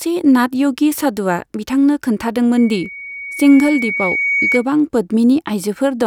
नाथ य'गी सादुवा बिथांनो खोन्थादोंमोन दि सिंघल दिपआव गोबां पद्मिनि आइजोफोर